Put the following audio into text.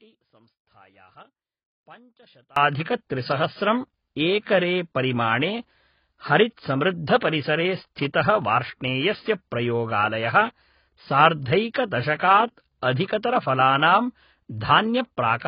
पञ्चशताधिकत्रिसहस्रम् एकरेपरिमाणे हरित्समृद्धपरिसरे स्थितः वार्ष्णेयस्य प्रयोगालयः, सार्धैकदशकात् अधिकतरफलानां धान्यप्राकाराणां